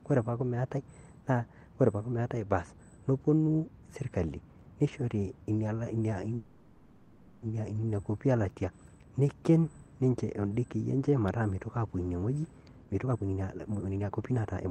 keatai, kore peaku meatai baas neponu serikali neishori ina kwapii elatia neiken ninche endekii enche metaa meitoki aapo ineweji, meitoki aapo nenia nkwapi naata nenia